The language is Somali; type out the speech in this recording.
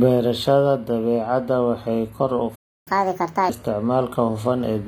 Beerashada dhibicdu waxay kor u qaadaa isticmaalka hufan ee